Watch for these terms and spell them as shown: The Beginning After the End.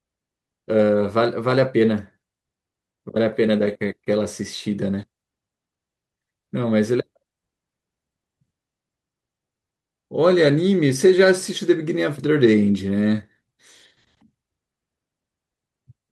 é, vale, vale a pena. Vale a pena dar aqua- aquela assistida, né? Não, mas ele... Olha, anime, você já assiste The Beginning of the End, né?